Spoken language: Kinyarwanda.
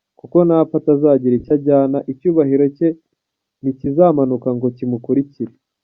Kuko napfa atazagira icyo ajyana, Icyubahiro cye ntikizamanuka ngo kimukurikire.